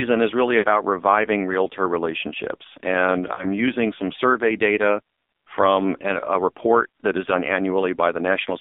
is really about reviving realtor relationships. And I'm using some survey data from a, a report that is done annually by the National